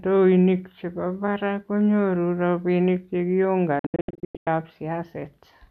kandoinik chebo barak konyoru robinik chegiongane bikaap siaset